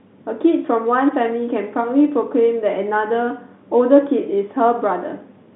a kid from one family can proudly proclaim that another older kid is her brother